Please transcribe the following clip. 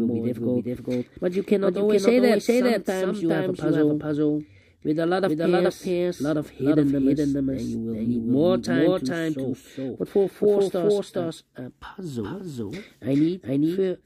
more it will be difficult. But you cannot always say that. Sometimes you have a puzzle with a lot of pairs, a lot of hidden numbers. Then you will need more time to solve. But for 4 stars a puzzle, I need